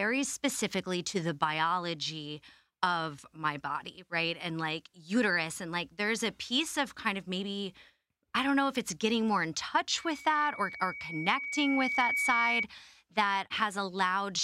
very specifically to the biology of my body, right? And like uterus. And like there's a piece of kind of maybe, I don't know if it's getting more in touch with that or, or connecting with that side that has allowed